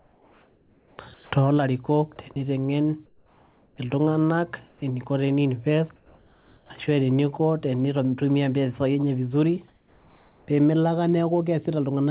tolarikok teniteng'en iltung'anak eniko teni invest ashua teniko tenitumia impisai enye vizuri pemelo ake neeku keesita iltung'anak